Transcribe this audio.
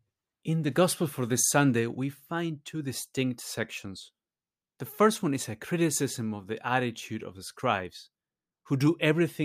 In the Gospel for this Sunday, we find two distinct sections. The first one is a criticism of the attitude of the scribes, who do everything